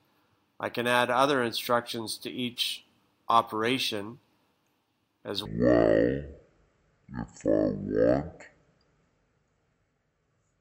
I can add other instructions to each operation as well if I want.